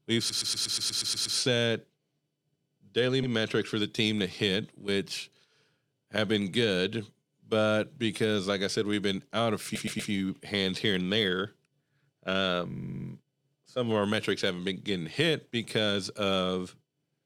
we've set daily metrics for the team to hit, which have been good, but because, like I said, we've been out a few hands here and there, um, some of our metrics haven't been getting hit because of